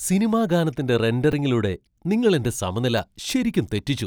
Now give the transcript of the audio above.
Cinema ഗാനത്തിന്റെ റെൻഡറിംഗിലൂടെ നിങ്ങൾ എന്റെ സമനില ശരിക്കും തെറ്റിച്ചു!